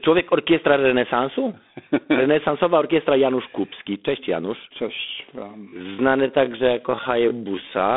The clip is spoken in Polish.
człowiek orkiestra renesansu? Renesansowa orkiestra Janusz Kubski. Cześć Janusz. Cześć wam. Znany także jako Hayabusa.